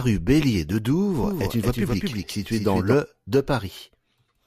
rue Bellier-Dedouvre est une voie publique située dans le de Paris.